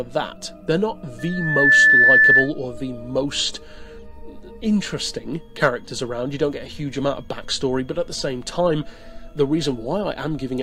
that. They're not the most likeable or the most interesting characters around, you don't get a huge amount of backstory, but at the same time, the reason why I am giving